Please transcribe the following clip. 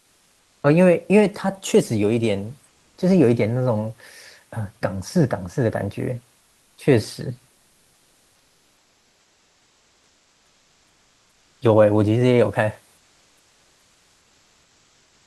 呃，因为因为它确实有一点，就是有一点那种呃港式港式的感觉，确实有诶，我其实也有看。